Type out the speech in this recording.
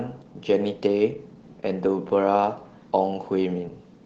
Jannie Tay and Deborah Ong Hui Min